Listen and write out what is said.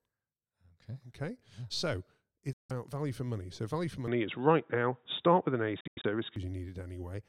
Okay. Okay. Yeah. So it's about value for money. So value for money is right now, start with an AC service because you need it anyway,